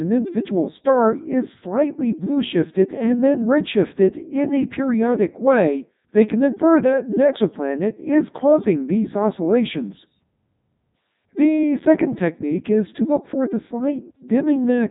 an individual star is slightly blue shifted and then redshifted in a periodic way, they can infer that an exoplanet is causing these oscillations. The second technique is to look for the slight dimming that